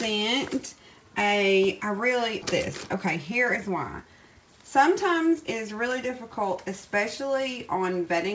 sent a, I really, this. Okay, here is why sometimes it is really difficult, especially on vetting